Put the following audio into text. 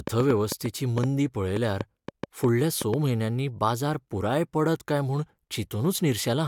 अर्थवेवस्थेची मंदी पळयल्यार फुडल्या स म्हयन्यांनी बाजार पुराय पडत काय म्हूण चिंतूनच निर्शेलां